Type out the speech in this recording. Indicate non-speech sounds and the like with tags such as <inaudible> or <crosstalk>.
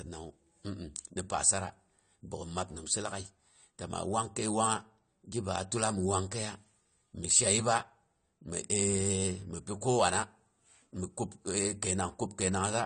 khinnawu mh, mh ni pasara bogghom mab nimsa laaghai ta ma wangkai wangha, gi baa tulla mi wung kai ya mi sha yibba mi <hesitation> mi pi kowana mi kub <hesitation> kainang, kub kainangha